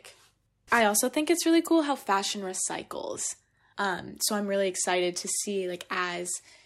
I also think it's really cool how fashion recycles. Um, so I'm really excited to see, like, as